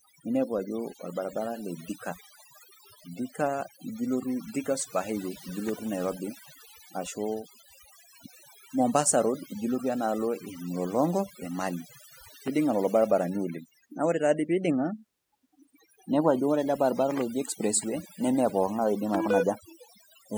ninepu ajo  olbarabara le Thika, Thikaa ijo ilotu Thika super highway ijo ilotu Nairobi ashuu Mombasa road ijo ilotu enaalo e Mlolongo emali. Keiding'a lolo [baribarani oleng' naa ore taadi peiding'a ninepu ajo ore ele baribara oji express way nemeepooking'ai oidim aikuna aja,